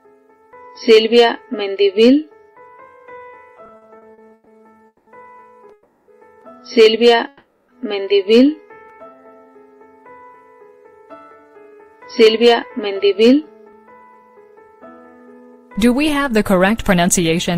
Silvia Mendivil Silvia Mendivil Silvia Mendivil Do we have the correct pronunciation